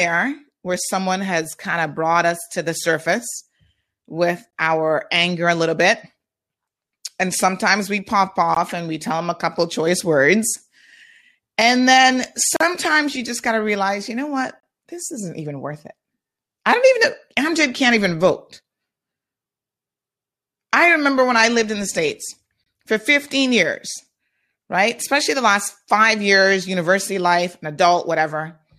there where someone has kind of brought us to the surface with our anger a little bit. And sometimes we pop off and we tell them a couple choice words. And then sometimes you just got to realize, you know what? This isn't even worth it. I don't even know. Amjad can't even vote. I remember when I lived in the States, for 15 years, right? Especially the last five years, university life, an adult, whatever.